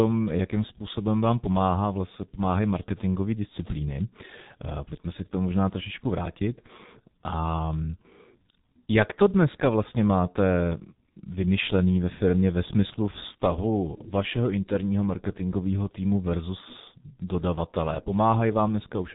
tom, jakým způsobem vám pomáhá, vlastně pomáhají marketingové disciplíny, eh, pojďme se k tomu možná trošičku vrátit. A jak to dneska vlastně máte vymyšlený ve firmě ve smyslu vztahu vašeho interního marketingového týmu versus dodavatelé. Pomáhají vám dneska už